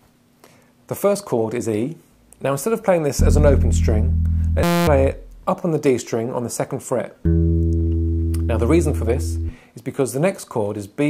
The first chord is E. Now instead of playing this as an open string, let's play it up on the D string on the second fret. Now the reason for this is because the next chord is B